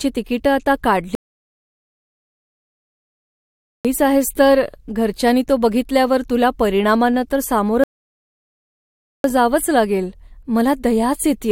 तिकिटं आता काढलीच आहेस तर, घरच्यांनी तो बघितल्यावर तुला परिणामांना तर सामोरं जावंच लागेल. मला दयाच येतेय